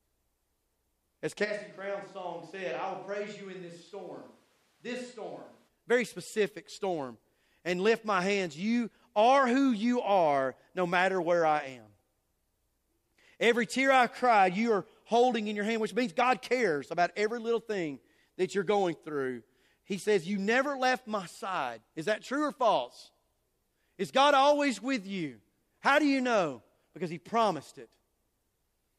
As Casting Crowns song said, I will praise you in this storm this storm, very specific storm, and lift my hands. You are who you are, no matter where I am. Every tear I cried, you are holding in your hand, which means God cares about every little thing that you're going through. He says, You never left my side. Is that true or false? Is God always with you? How do you know? Because He promised it.